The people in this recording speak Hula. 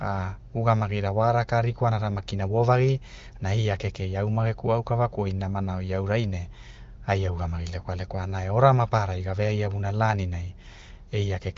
ugamagi wa raka rikwanara makina wovagi na eia kekei au mageku- au kavaku oi namana oi aura ne ai au ugamagi lekwa lekwa na ora mapararai gave ai iavuna lanilani, eia kekei